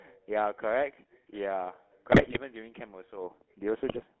ya correct ya correct even during camp also they also just